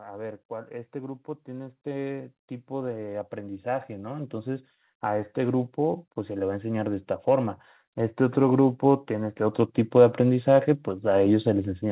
a ver cuál, este grupo tiene este tipo de aprendizaje, ¿no? Entonces a este grupo pues se le va a enseñar de esta forma. Este otro grupo tiene este otro tipo de aprendizaje, pues a ellos se les enseña